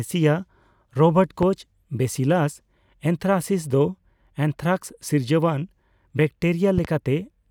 ᱥᱟᱬᱮᱥᱤᱭᱟᱹ Robert Koch bacillus anthracis ᱫᱚ anthrax ᱥᱤᱨᱡᱟᱣᱟᱱ ᱵᱮᱠᱴᱮᱨᱤᱭᱟ ᱞᱮᱠᱟᱛᱮ